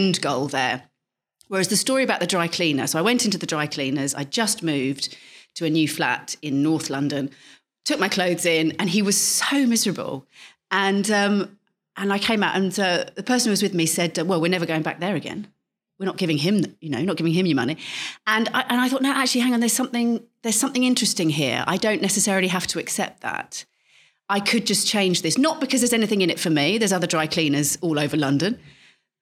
end goal there. Whereas the story about the dry cleaner, so I went into the dry cleaners, I just moved to a new flat in North London, took my clothes in, and he was so miserable. And um, and I came out, and uh, the person who was with me said, uh, "Well, we're never going back there again. We're not giving him, you know, not giving him your money." And I, and I thought, no, actually, hang on, there's something there's something interesting here. I don't necessarily have to accept that. I could just change this, not because there's anything in it for me, there's other dry cleaners all over London,